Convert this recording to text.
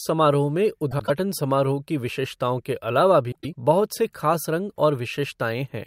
समारोह में उद्घाटन समारोह की विशेषताओं के अलावा भी बहुत से खास रंग और विशेषताएँ हैं।